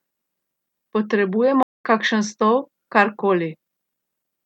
Potrebujemo kakšen stol, kar koli?